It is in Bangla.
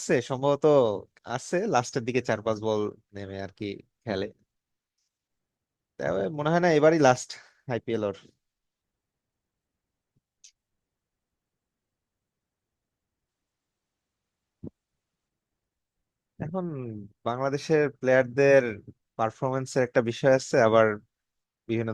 আছে সম্ভবত আছে লাস্টের দিকে চার পাঁচ বল নেমে আর কি খেলে তবে মনে হয় না এবারই লাস্ট আইপিএল ওর এখন বাংলাদেশের প্লেয়ারদের পারফরমেন্সের একটা বিষয় আছে আবার বিভিন্ন